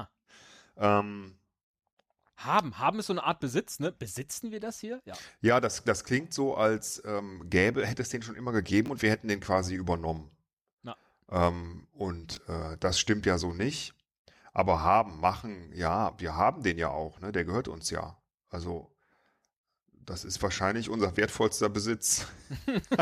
Ähm, haben. Haben ist so eine Art Besitz, ne? Besitzen wir das hier? Ja, ja das, das klingt so, als ähm, gäbe, hätte es den schon immer gegeben und wir hätten den quasi übernommen. Na. Ähm, und äh, das stimmt ja so nicht. Aber haben, machen, ja, wir haben den ja auch, ne? Der gehört uns ja. Also, das ist wahrscheinlich unser wertvollster Besitz.